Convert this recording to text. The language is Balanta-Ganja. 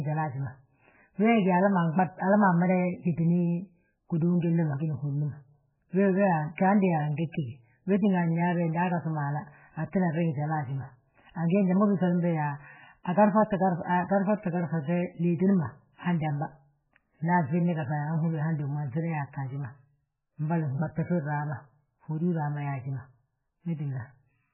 jala haji ma. We gí yaa mada yaa giduuŋ gilli ma, gini hódni ma, hande wa angegegi. Wee tínga nyaa be nda agaŧ mo hala, atinan riŋi jala haji ma. Angi gee njal mo biiŧa be yaa, agarfati garfate liitini ma, handamba nga anŧidni gaŧ, anan húri yaa handommu anŧida yaata haji ma, mbolo fɓabte fi nraama, hódi raama yaa haji ma, wee tíng.